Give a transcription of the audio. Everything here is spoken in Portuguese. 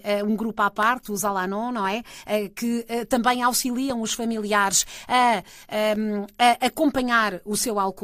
um grupo à parte, os Alanon, não é? que também auxiliam os familiares a, um, a acompanhar o seu